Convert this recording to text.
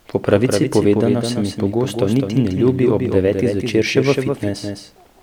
Po pravici povedano se mi pogosto niti ne ljubi ob devetih zvečer še v fitnes.